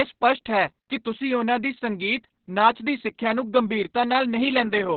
ਇਹ ਸਪੱਸ਼ਟ ਹੈ ਕਿ ਤੁਸੀਂ ਉਨ੍ਹਾਂ ਦੀ ਸੰਗੀਤ, ਨਾਚ ਦੀ ਸਿੱਖਿਆ ਨੂੰ ਗੰਭੀਰਤਾ ਨਾਲ ਨਹੀਂ ਲੈਂਦੇ ਹੋ।